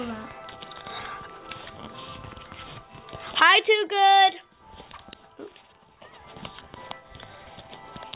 that. Hi, too good. Oops.